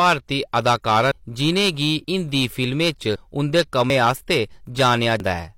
भारती अदाकारा जिʼनें गी हिंदी फिल्में च उंʼदे कम्मै आस्तै जानेआ जंदा ऐ।